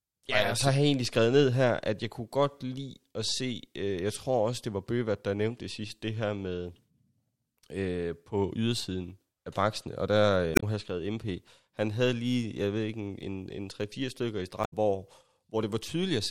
ja, og altså- så har jeg egentlig skrevet ned her, at jeg kunne godt lide at se, øh, jeg tror også, det var Bøvert, der nævnte det sidst, det her med, øh, på ydersiden af baksen, og der, øh, har jeg skrevet MP, han havde lige, jeg ved ikke, en, en, en 3-4 stykker i streg hvor, hvor det var tydeligt at